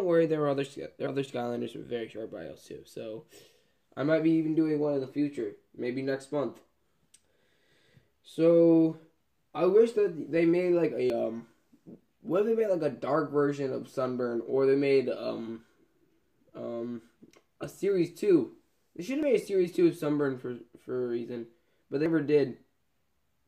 worry, there are other there other Skylanders with very short bios too. So I might be even doing one in the future, maybe next month. So I wish that they made like a um, what they made like a dark version of Sunburn, or they made um, um, a series two. They should have made a series two of Sunburn for for a reason, but they never did.